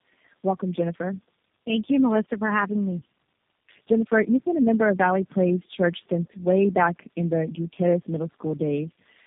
Welcome, Jennifer. Thank you, Melissa, for having me. Jennifer, you've been a member of Valley Praise Church since way back in the Gutierrez Middle School days,